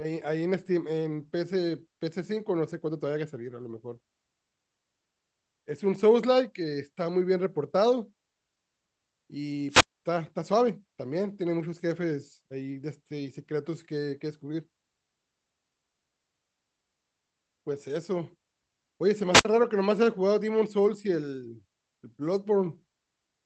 Ahí, ahí en Steam, en P C P C cinco no sé cuánto todavía hay que salir, a lo mejor. Es un Souls-like que está muy bien reportado y está, está suave también. Tiene muchos jefes ahí de este, y secretos que, que descubrir. Pues eso. Oye, se me raro que nomás haya jugado Demon's Souls y el, el Bloodborne.